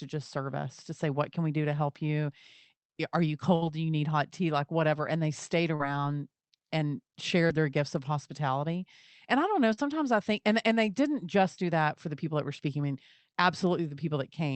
just serve us, to say, what can we do to help you? Are you cold? Do you need hot tea? Like whatever. And they stayed around and shared their gifts of hospitality. And I don't know, sometimes I think and and they didn't just do that for the people that were speaking. I mean, absolutely the people that came.